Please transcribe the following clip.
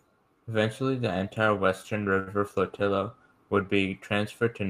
Eventually the entire western river flotilla would be transferred to